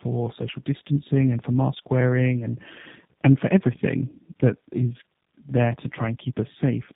for social distancing and for mask wearing and and for everything that is there to try and keep us safe,